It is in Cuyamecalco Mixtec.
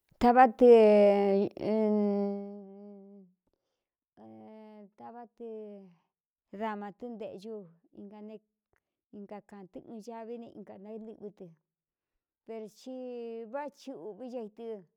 ɨtavá tɨ dama tɨ́ntēꞌñu ingakān tɨ́ ɨɨn ñaví ne inganaí ntɨꞌvɨ́ tɨ per ci váꞌa chi ūꞌví ca i tɨ